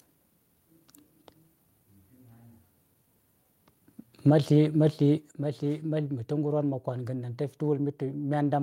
ma̱ sla-ma̱ sla-ma̱ sla-ma̱ sla na kwanghen ta wul mi tu ni myan nda